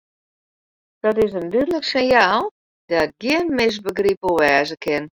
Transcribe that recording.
Dat is in dúdlik sinjaal dêr't gjin misbegryp oer wêze kin.